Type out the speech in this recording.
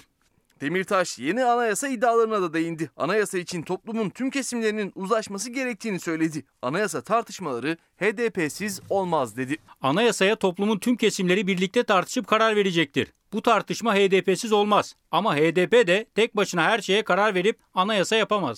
Demirtaş yeni anayasa iddialarına da değindi. Anayasa için toplumun tüm kesimlerinin uzlaşması gerektiğini söyledi. Anayasa tartışmaları HDP'siz olmaz dedi. Anayasaya toplumun tüm kesimleri birlikte tartışıp karar verecektir. Bu tartışma HDP'siz olmaz ama HDP de tek başına her şeye karar verip anayasa yapamaz.